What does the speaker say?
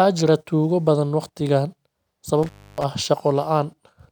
jira tuugo badan wakhtigan sababtoo ah shaqo la'aan